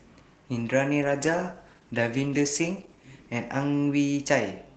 Indranee Rajah Davinder Singh and Ang Chwee Chai